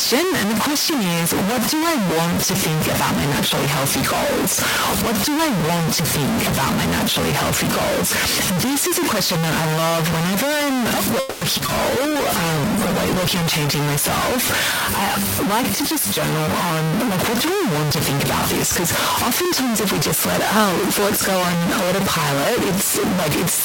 question. And the question is what do I want to think about my naturally healthy goals? What do I want to think about my naturally healthy goals? And this is a question that I love whenever I'm working goal um, or working on changing myself. I like to just journal on like what do I want to think about this? Because oftentimes if we just let oh thoughts go on autopilot, it's like it's